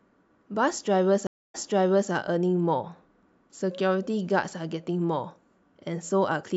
bus drivers are earning more security guards are getting more and so are